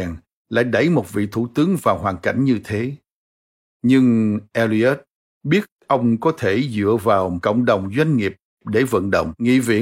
lại đẩy một vị thủ tướng vào hoàn cảnh như thế. Nhưng Elliot biết ông có thể dựa vào cộng đồng doanh nghiệp để vận động nghị viện